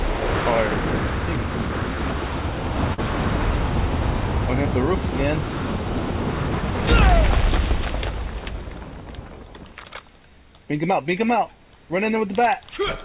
Oh, I'm the roof again. Bink him out, bink him out. Run in there with the bat.